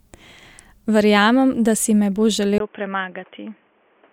Verjamem, da si me bo želel premagati!